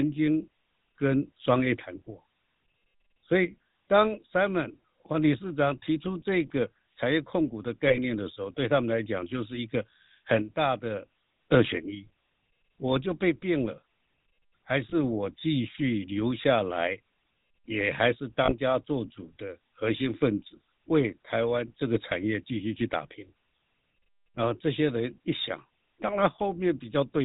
经跟双 A 谈过，所以当 Simon 黄理事长提出这个。产业控股的概念的时候，对他们来讲就是一个很大的二选一。我就被变了，还是我继续留下来，也还是当家做主的核心分子，为台湾这个产业继续去打拼。然后这些人一想，当然后面比较对